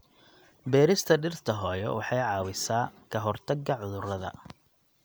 Beerista dhirta hooyo waxay caawisaa ka hortagga cudurrada.